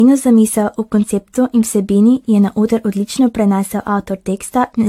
zamisel o konceptu in vsebini je na oder odlično prenesel avtor teksta in